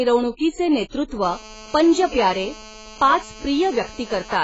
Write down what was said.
मिरवणुकीचे नेतृत्व पंज प्यारे पाच प्रिय व्यक्ती करतात.